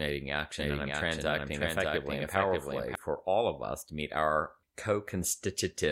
action and I'm transacting effectively and powerfully for all of us to meet our co constitutive,